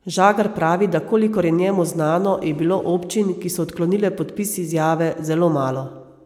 Žagar pravi, da kolikor je njemu znano, je bilo občin, ki so odklonile podpis izjave, zelo malo.